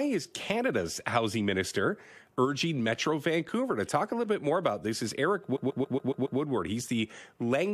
is Canada's housing minister urging Metro Vancouver to talk a little bit more about this is Eric Woodward. He's the Langley